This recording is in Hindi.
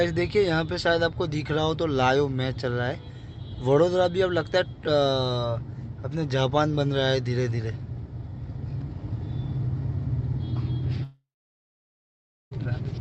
गैस देखिए यहाँ पे शायद आपको दिख रहा हो तो लाइव मैच चल रहा है वडोदरा भी अब लगता है अपने जापान बन रहा है धीरे धीरे